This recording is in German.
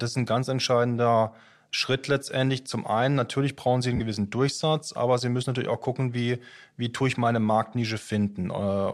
das ist ein ganz entscheidender Schritt letztendlich. Zum einen, natürlich brauchen Sie einen gewissen Durchsatz, aber Sie müssen natürlich auch gucken, wie, wie tue ich meine Marktnische finden. Äh,